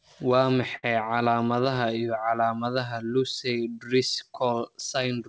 Waa maxay calaamadaha iyo calaamadaha Lucey Driscoll syndrome?